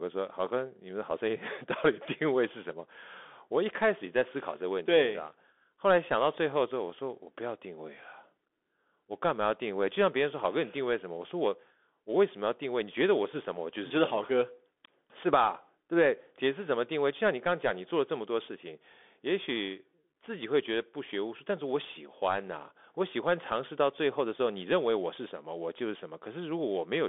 哥说，好哥，你们的好声音 到底定位是什么？我一开始也在思考这个问题，对吧？后来想到最后之后，我说我不要定位了，我干嘛要定位？就像别人说好哥你定位什么？我说我我为什么要定位？你觉得我是什么？我就是就是好哥，是吧？对不对？铁是怎么定位？就像你刚刚讲，你做了这么多事情，也许。自己会觉得不学无术，但是我喜欢呐，我喜欢尝试。到最后的时候，你认为我是什么，我就是什么。可是如果我没有